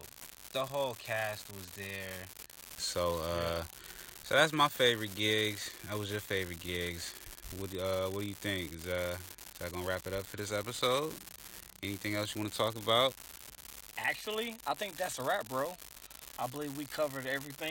the whole cast was there. So uh so that's my favorite gigs. That was your favorite gigs. What uh what do you think? Is uh is that gonna wrap it up for this episode? Anything else you wanna talk about? Actually, I think that's a wrap, bro. I believe we covered everything.